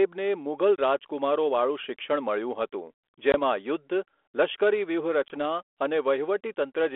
મુઘલ રાજકુમારોવાળુ શિક્ષણ મળ્યું હતું જેમાં યુદ્ધ, લશ્કરી વ્યૂહરચના અને વહીવટીતંત્ર